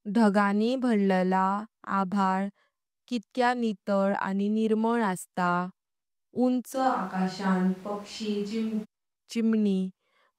धगांनी भरलां आभाळ कितेक निकळ आनी निर्मळ आस्था, उंच आकाशायांत पक्षीक चिमटी